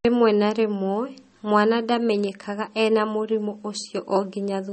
Rĩmwe na rĩmwe, mwana ndamenyekaga ena mũrimũ ũcio o nginya